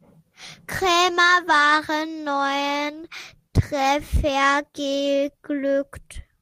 Krämer waren neun Treffer geglückt.